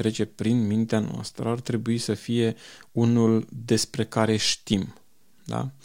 trece prin mintea noastră ar trebui să fie unul despre care știm, da?